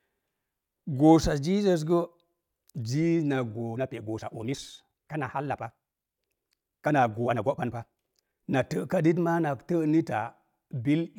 Goosa ziizəs go, ziiz na goo na pe goosa oomis, kana hallapa kana goo ana go'pan pa, na tə'ka nit maa na tə'nita bil